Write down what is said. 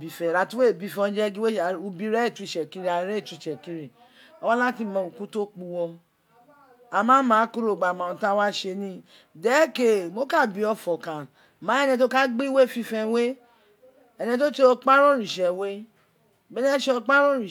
bife ira ti we bife owuu re fe gio ubi re ee to itsekirri ara re ee to itseki awa lati ma uku to kpa uwo ama ma kuro gba ma urun ti a wa tse ni dere ke mo bio ofo okan main irefe ti o ka gbe iwe fifen we ene ti o tse okpara oritse